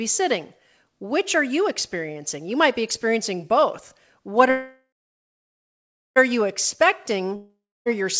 be sitting? Which are you experiencing? You might be experiencing both. What are you expecting, are your